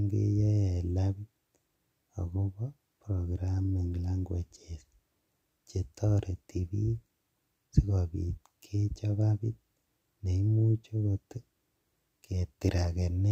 keyoe en labiit akobo programming languages chetoreti biik sikobiit kechop appit neimuch okot ketrakenen